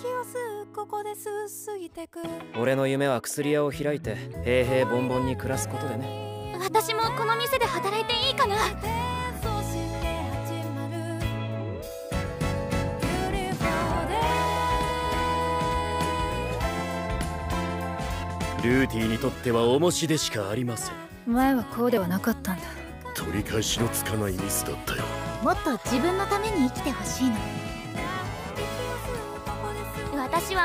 ここです過ぎてく俺の夢は薬屋を開いて平平凡凡に暮らすことでね私もこの店で働いていいかなルーティーにとっては重しでしかありません前はこうではなかったんだ取り返しのつかないミスだったよもっと自分のために生きてほしいの私は